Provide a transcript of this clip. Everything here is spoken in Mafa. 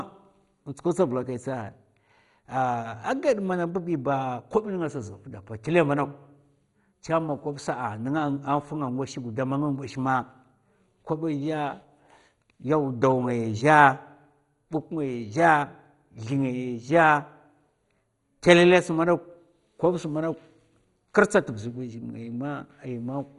n'tskwa tsavul kai tsa ahh a gad mana mbu'bi ba kob nsa za fdapa azna tèlè manok chama kob sa nènga fnga ngwèsh gudam a nga ngwèsh ma. koba zhè yaw daw ngaya zhè, buk ngaya zhè, zlè ngaya zhè tèlèlè kob smadok krtsa tv'zi gwazhum ngaya ay ma